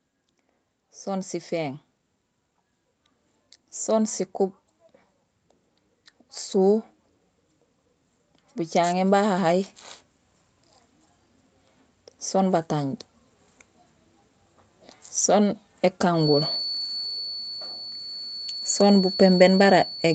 soon sifééŋ, soon sikuub, suhu, bucaŋéén bahahay soon batanj, soon ékangul, soon bupimbéén bara égéés